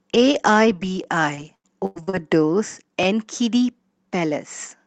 A I B I Overdose and Kiddy Palace